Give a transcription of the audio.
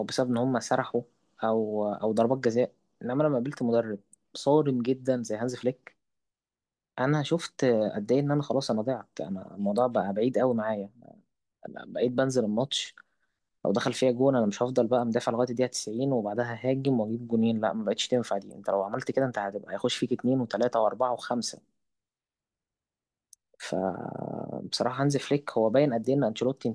بسبب ان هم سرحوا او او ضربات جزاء انما لما قابلت مدرب صارم جدا زي هانز فليك انا شفت قد ايه ان انا خلاص انا ضعت انا الموضوع بقى بعيد قوي معايا بقيت بنزل الماتش لو دخل فيها جون انا مش هفضل بقى مدافع لغايه الدقيقه 90 وبعدها هاجم واجيب جونين لا ما بقتش تنفع دي انت لو عملت كده انت هتبقى هيخش فيك اتنين وتلاته واربعه وخمسه فبصراحه هانز فليك هو باين قد ايه ان انشيلوتي